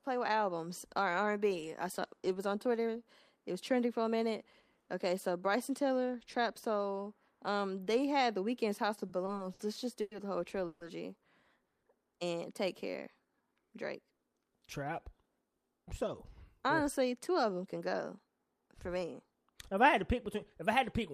play with albums or R and B. I saw it was on Twitter. It was trending for a minute. Okay, so Bryson Tiller, Trap Soul. Um, they had The Weeknd's House of Balloons. Let's just do the whole trilogy, and take care, Drake. Trap. So. Honestly, yeah. two of them can go, for me. If I had to pick between, if I had to pick